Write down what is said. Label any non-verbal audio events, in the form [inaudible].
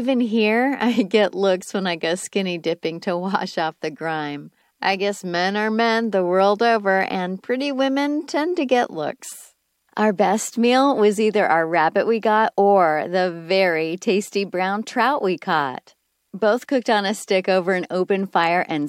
here, [laughs] I get looks when I go skinny dipping to wash off the grime. I guess men are men the world over, and pretty women tend to get looks. Our best meal was either our rabbit we got or the very tasty brown trout we caught both cooked on a stick over an open fire and